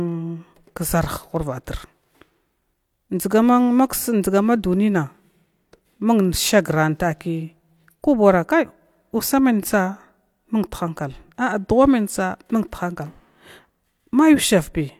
ʒarn dʒga maks dʒga ma dunina mg shagran takin ku bawara kai usamantsa mgdhnkal, a a dugha mantsa mgdhnkal may usnavbi